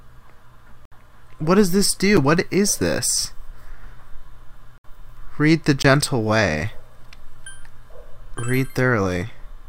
What does this do? What is this? Read the gentle way. Read thoroughly.